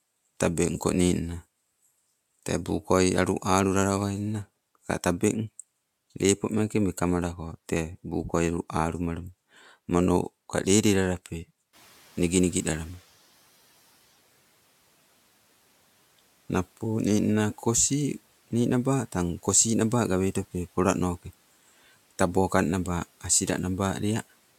tabeng ko ninna tee buu koi alu alu lulalawainna teka tabeng. Lepo meke mekamalako tee buu koi alumalama, monoka lelelalape niginigi lalama. Napo ninna kosii, nineba tang kosii naba goweitope polanoke. Tabo kangnaba asila nabalea.